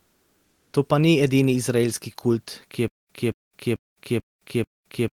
To pa ni edini izraelski kult, ki je